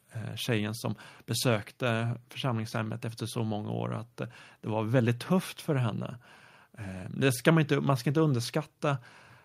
Eh, tjejen som besökte församlingshemmet efter så många år att eh, det var väldigt tufft för henne. Eh, det ska man, inte, man ska inte underskatta